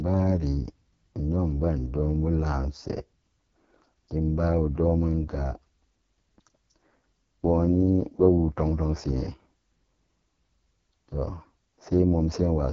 inmbari innon ba indonbuban she den bawo domega bunii be wo ton ton shine to se monsen wa